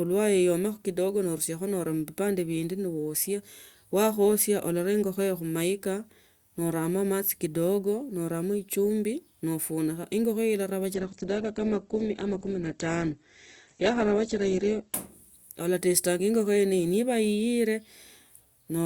khuluwaya isime kidogo nochia uramo vipande vindi kidogo nowosia wakhuosia ulara ingokho iya khumaika norama machi kidogo noramo echumbi nafunikha ingpkho ilarabakila dakika kama kumi nombe kumi na tano yakharabachil eno ulatesta kho ingokho yene niba iyire